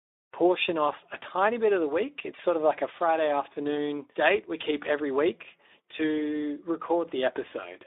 portion off a tiny bit of the week. It's sort of like a Friday afternoon date we keep every week to record the episode.